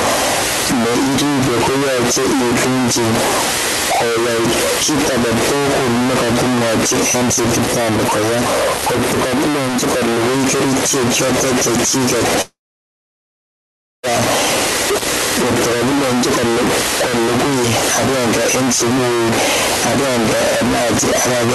neiribe koyoche ilenji koyai kit age tugul nekakimwochi en sipitali koyai. Ngotko kakilenji kolugui kerichek chotet chechiget marakakilenji kolugui agenge en supui, agenge en lanchi ak